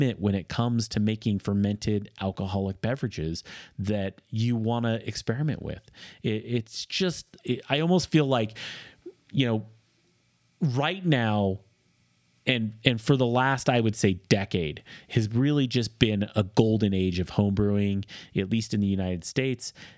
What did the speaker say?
when it comes to making fermented alcoholic beverages that you want to experiment with. It, it's just it, I almost feel like, you know, right now and and for the last I would say decade has really just been a golden age of homebrewing, at least in the United States.